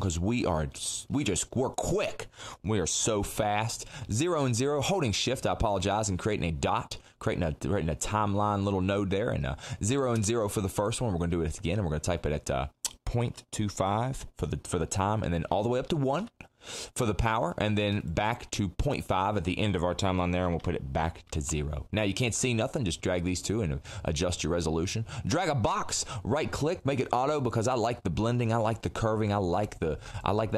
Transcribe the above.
because we are we just we're quick. We are so fast. Zero and zero, holding shift. I apologize, and creating a dot, creating a creating a timeline little node there, and uh, zero and zero for the first one. We're gonna do it again, and we're gonna type it at uh, 0.25 for the for the time, and then all the way up to one for the power and then back to 0.5 at the end of our timeline there and we'll put it back to zero. Now you can't see nothing, just drag these two and adjust your resolution. Drag a box, right click, make it auto because I like the blending, I like the curving, I like the I like